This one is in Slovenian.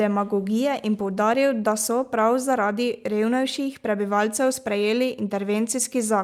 demagogije in poudaril, da so prav zaradi revnejših prebivalcev sprejeli intervencijski